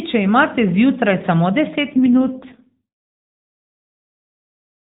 če imate zjutraj samo deset minut, je to boljše kot nič.